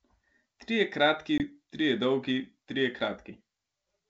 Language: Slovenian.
Trije kratki, trije dolgi, trije kratki.